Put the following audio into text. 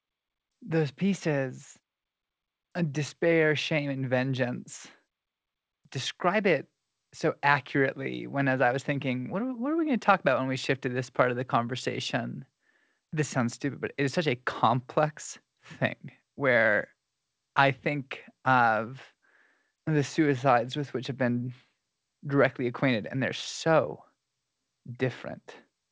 Those pieces, despair, shame, and vengeance, describe it so accurately when as I was thinking, what are, what are we going to talk about when we shift to this part of the conversation? This sounds stupid, but it is such a complex thing where I think of the suicides with which I've been directly acquainted, and they're so different.